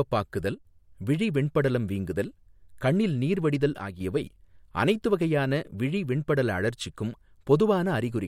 சிவப்பாக்குதல், விழி வெண்படலம் வீங்குதல், கண்ணில் நீர் வடிதல் ஆகியவை அனைத்து வகையான விழி வெண்படல அழற்சிக்கும் பொதுவான